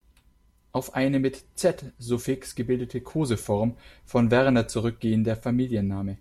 Auf eine mit -"z"-Suffix gebildete Koseform von Werner zurückgehender Familienname.